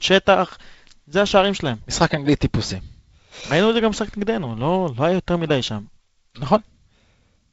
שטח, זה השערים שלהם. משחק אנגלית טיפוסי. ראינו את זה גם משחק נגדנו, לא, לא היה יותר מדי שם. נכון.